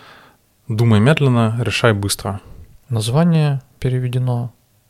«Думай медленно, решай быстро». Название переведено